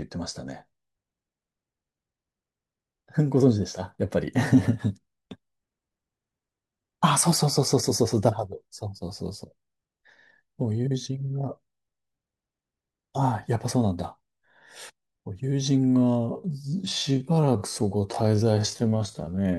言ってましたね。ご存知でしたやっぱり。あ、そうそうそうそうそうそう、ダハブ。そうそうそうそう。もう友人が、ああ、やっぱそうなんだ。友人がしばらくそこ滞在してましたね。